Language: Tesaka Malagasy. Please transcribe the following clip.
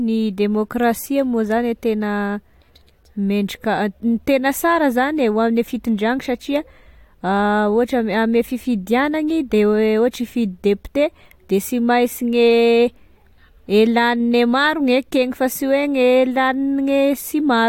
ny demôkrasia moa zany e tegna, no tegna sara zany hoane fitondrana satria ny ame fifidianany de ohatry hifidy depiote de sy mainsy gne e lanine maro gn'ekegny, fa sy gne lagnigne sy maro.